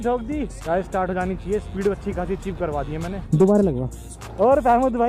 ठोक the guys start हो जानी चाहिए स्पीड अच्छी खासी अचीव करवा दी है मैंने दोबारा लगवा और फहमुद